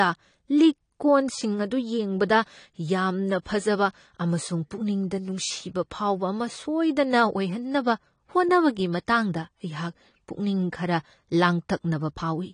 ꯂꯤꯛ ꯀꯣꯟꯁꯤꯡ ꯑꯗꯨ ꯌꯦꯡꯕꯗ ꯌꯥꯝꯅ ꯐꯖꯕ ꯑꯃꯁꯨꯡ ꯄꯨꯛꯅꯤꯡꯗ ꯅꯨꯡꯁꯤꯕ ꯐꯥꯎꯕ ꯑꯃ ꯁꯣꯏꯗꯅ ꯑꯣꯏꯍꯟꯅꯕ ꯍꯣꯠꯅꯕꯒꯤ ꯃꯇꯥꯡꯗ ꯑꯩꯍꯥꯛ ꯄꯨꯛꯅꯤꯡ ꯈꯔ ꯂꯥꯡꯇꯛꯅꯕ ꯐꯥꯎꯢ꯫